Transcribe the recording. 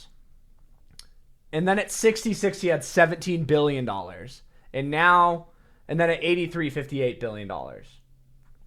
And then at 66, he had $17 billion. And now, and then at 83, $58 billion.